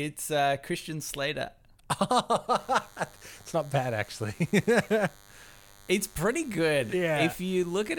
it's uh, Christian Slater. it's not bad, actually. It's pretty good. Yeah. If you look at